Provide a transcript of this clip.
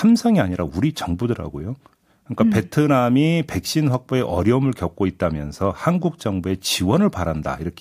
삼성이 아니라 우리 정부더라고요. 그러니까 음. 베트남이 백신 확보에 어려움을 겪고 있다면서 한국 정부의 지원을 바란다 이렇게